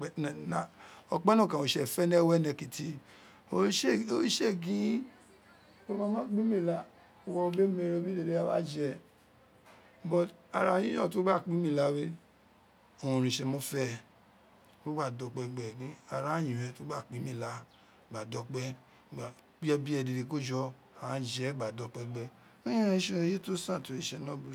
oritse fe newo ene kiti oritse ee gin wo ma mo kpa imila uwo bin omere re ghan re wa je but ara yiyon ti wo gba kpa imiki we owun oritse mo fe ti wo gba dokpe gbe gin ara yon e owun wo gba kpq imila gba dokpi gha kpe ebi re dede ko jo aghan jekpe gba dokpe gbe ighan owun re tse eye ti o san ti oritse no gin